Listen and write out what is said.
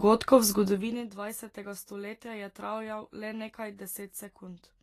dogodkov v zgodovini dvajsetega stoletja je trajal le nekaj deset sekund.